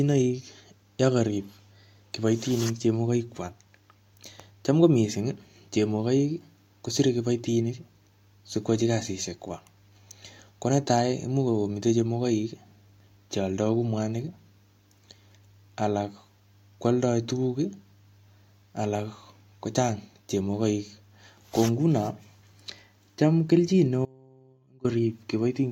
keljinoik yakarip kibaitinik chemogoik kwak. Cham ko missing, chemogoik kosire kibaitinik sikwachi kasishek kwak. Ko netai, imuch komite chemogoik che aldaun mwanik. Alak kwaldoi tuguk, alak kochang chemogoik. Ko nguno, cham keljin ne ngorip kibaitinik